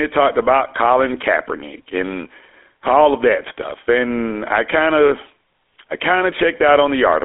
it talked about Colin Kaepernick and all of that stuff. And I kind of I kind of checked out on the article